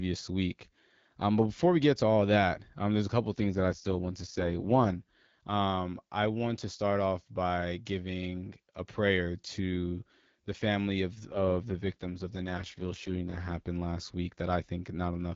previous week. Um, but before we get to all that, um, there's a couple things that I still want to say. One, um, I want to start off by giving a prayer to the family of of the victims of the Nashville shooting that happened last week. That I think not enough